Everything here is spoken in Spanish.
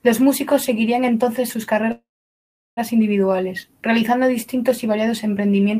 Los músicos seguirían entonces sus carreras individuales, realizando distintos y variados emprendimientos